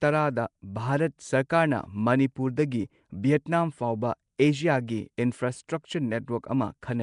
ꯇꯔꯥꯗ ꯚꯥꯔꯠ ꯁꯔꯀꯥꯔꯅ ꯃꯅꯤꯄꯨꯔꯗꯒꯤ ꯚꯤꯌꯦꯠꯅꯥꯝ ꯐꯥꯎꯕ ꯑꯦꯁꯤꯌꯥꯒꯤ ꯏꯅꯐ꯭ꯔꯥꯁ꯭ꯇ꯭ꯔꯛꯆꯔ ꯅꯦꯠꯋꯔꯛ ꯑꯃ ꯈꯟꯅꯔꯤ